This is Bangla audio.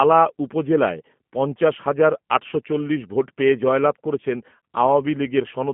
তালা উপজেলায় পঞ্চাশ হাজার আটশো চল্লিশ ভোট পেয়ে জয়লাভ করেছেন আওয়ামী লীগের সনৎ